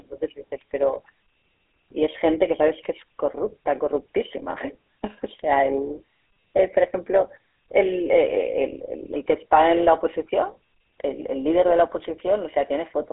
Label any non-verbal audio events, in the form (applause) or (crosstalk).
Entonces dices, pero, y es gente que sabes que es corrupta, corruptísima. (laughs) O sea, el, eh, por ejemplo, el, eh, el- el- el que está en la oposición, el, el líder de la oposición, o sea, tiene fotos